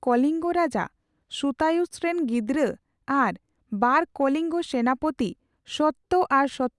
ᱠᱚᱞᱤᱝᱜᱚ ᱨᱟᱡᱟ ᱥᱩᱛᱟᱭᱩᱥᱨᱮᱱ ᱜᱤᱫᱽᱹᱨᱟᱹ ᱟᱨ ᱵᱟᱨ ᱠᱚᱞᱤᱝᱜᱚ ᱥᱮᱱᱟᱯᱚᱛᱤ ᱥᱚᱛᱛᱚ ᱟᱨ ᱥᱚᱛᱛᱚ